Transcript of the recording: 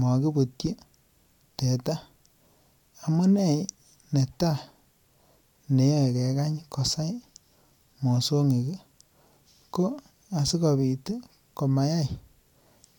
komakibutyi tua. Amune netai sigekany kosai mosong'ik ih ko asikobit komayai